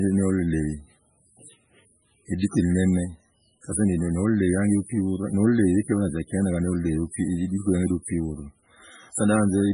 nehulahi lidiku linene sasa ndendi nohula yanje yakuibulwa nohula ye kibala kia kenya kandi nohula lidiku lianje liokuibulwa inzi ndayanza